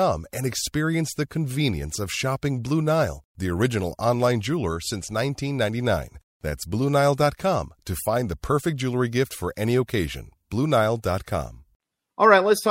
and experience the convenience of shopping Blue Nile, the original online jeweler since 1999. That's BlueNile.com to find the perfect jewelry gift for any occasion. BlueNile.com. All right, let's